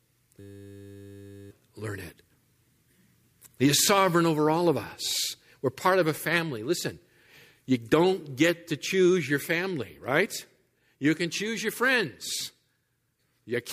learn it. He is sovereign over all of us. We're part of a family. Listen, you don't get to choose your family, right? You can choose your friends. You